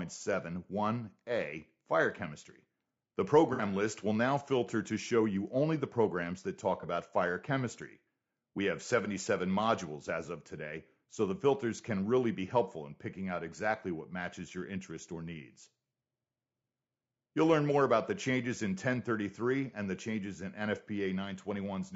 4.1.7.1a Fire Chemistry. The program list will now filter to show you only the programs that talk about fire chemistry. We have 77 modules as of today, so the filters can really be helpful in picking out exactly what matches your interest or needs. You'll learn more about the changes in 1033 and the changes in NFPA 921's